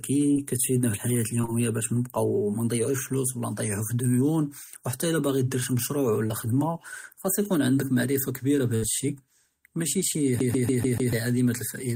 דַכִּי כּתְפִידְנַא פַּלְחַיַאת יְוְמִיָּה בַּאש נְבְקֵּאוּ מַנְדִיַעּוּש אֶלְפְּלוּס וְלָא נְדַיַעּוּ פַלְדְּיוּן וּחַתּّى לַבַּאגִ'י דִיר שִי מְשְרוּע וְלָא חֻ'דְמַה חַסְכּ יְקוּן עַנְדְכּ מַעְרִפַּה כְּבִירָה בְּהַדּ אֶשִּׁי מַשִּי שִי לִי עֲדִימַה אֶלְפַאאִידָה